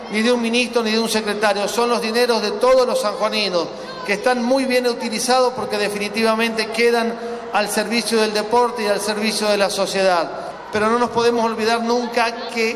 ni de un ministro, ni de un secretario, son los dineros de todos los sanjuaninos, que están muy bien utilizados porque definitivamente quedan al servicio del deporte y al servicio de la sociedad pero no nos podemos olvidar nunca que